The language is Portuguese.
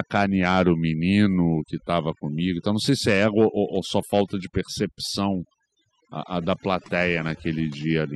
sacanear o menino que estava comigo. Então não sei se é ego ou, ou só falta de percepção a- a da plateia naquele dia ali,